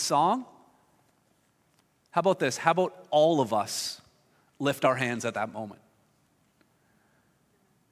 song. How about this? How about all of us lift our hands at that moment?